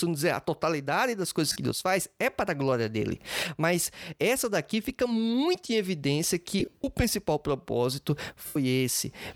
se não dizer a totalidade das coisas que Deus faz, é para a glória dele. Mas essa daqui fica muito em evidência que o principal propósito foi esse,